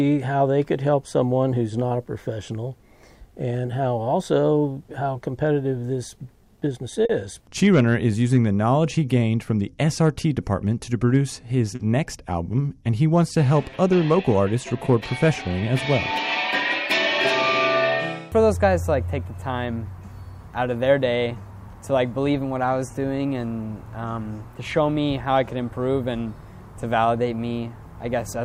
how they could help someone who's not a professional and how also how competitive this business is. Chi Runner is using the knowledge he gained from the SRT department to produce his next album and he wants to help other local artists record professionally as well. For those guys to like take the time out of their day to like believe in what I was doing and um, to show me how I could improve and to validate me, I guess, as